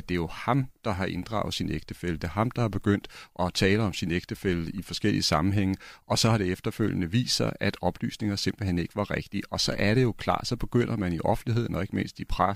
at det er jo ham, der har inddraget sin ægtefælle. Det er ham, der har begyndt at tale om sin ægtefælle i forskellige sammenhænge, og så har det efterfølgende vist sig, at oplysninger simpelthen ikke var rigtige. Og så er det jo klart, så begynder man i offentligheden og ikke mindst i pressen